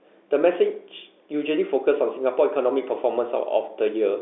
the message usually focus on Singapore economy performance of the year